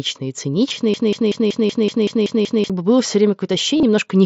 ироничный и циничный бы было все время какое-то ощущение немножко